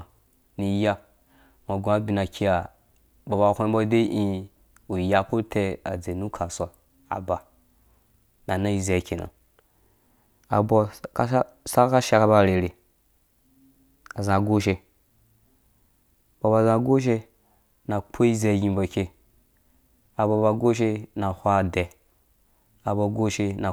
ni iya nggu abina kiha mbɔ ba whɛng mbɔ gɛ ĩ iya ko utɛ adzeku kasuwa aba na nang izɛ kena abɔɔ ka saka shaba ahrerhe za goshe mbɔ ba zi goshe na kpo izɛ yimbo ikei abɔɔba goshe na wha aɛk abɔɔgoshe na